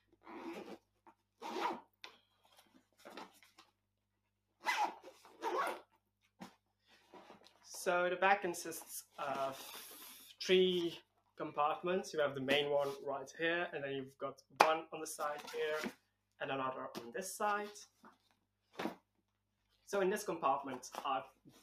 so the bag consists of three compartments. You have the main one right here, and then you've got one on the side here, and another on this side. So in this compartment, I've